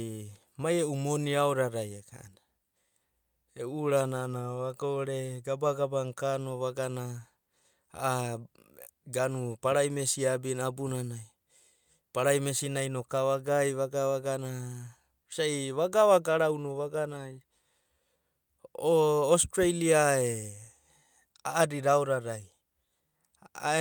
mai e’a moni aodada eka’ana e’u urana a’anana vako’ore gabagaba na kano vagana, a’a ganu parai mesi abia na abunana paramesinai no ka vagai vaga vagana, isai vagana garauno vaganaaustralia e a’adida ao dadai